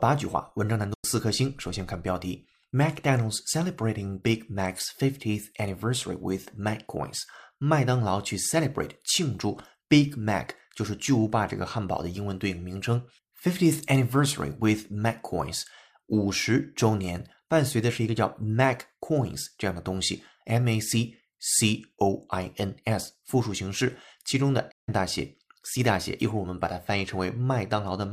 八句话，文章难度四颗星。首先看标题：McDonald's celebrating Big Mac's fiftieth anniversary with Mac Coins。麦当劳去 celebrate 庆祝 Big Mac 就是巨无霸这个汉堡的英文对应名称 fiftieth anniversary with Mac Coins 五十周年伴随的是一个叫 Mac Coins 这样的东西，M A C C O I N S 复数形式，其中的 大写。C 大写，一会儿我们把它翻译成为麦当劳的